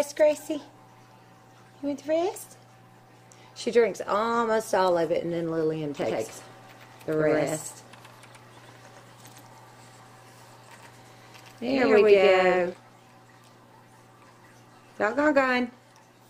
rest, Gracie? You want the rest? She drinks almost all of it, and then Lillian takes the rest. There we go. It's all gone, gone.